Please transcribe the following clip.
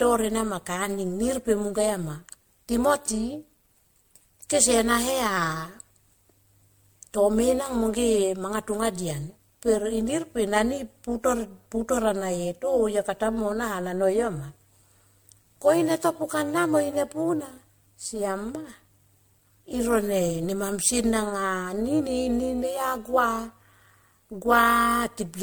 ena ma kaning nir pe mung komia ma timoti kese nahea tomenang mong ge e manga tonga dian pe inir ani putor ana yet oh yo kata mui mo nahan ano yo ma ko ine to pukana mo ine puna siam ma iro ne mansie na nga anini ne ya gua, gua tiblik